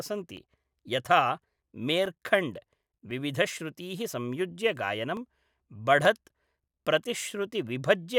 सन्ति, यथा मेर्खण्ड् विविधश्रुतीः संयोज्य गायनं, बढत् प्रतिश्रुति विभज्य